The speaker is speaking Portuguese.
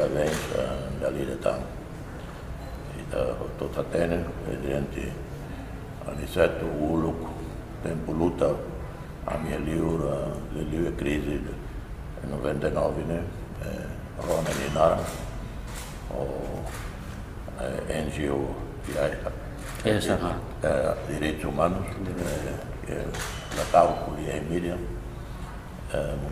parabéns à eh, Líder Tam e da doutora Tênis, presidente Aniceto Uluco, tempo luta a minha livra, de livre crise de 99, né? Rona Ninar, o NGO, que é essa. Essa, né? é, Direitos Humanos, é, é, Natal, Curia e é Emília, é,